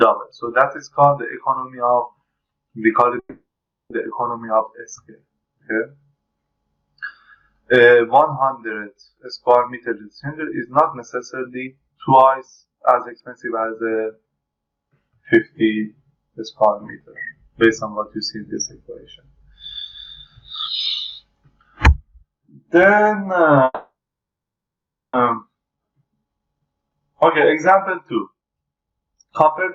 double. So that is called the economy of we call it the economy of scale. Okay uh, 100 square meter exchanger is not necessarily twice as expensive as a uh, 50 square meter based on what you see in this equation. Then, uh, okay, example 2. Compare